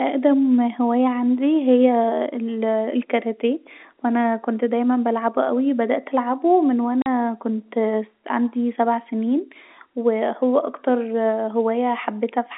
اقدم هوايه عندي هي الكراتيه وانا كنت دايما بلعبه اوي بدأت العبه من وانا كنت عندي سبع سنين وهو اكتر هوايه حبتها في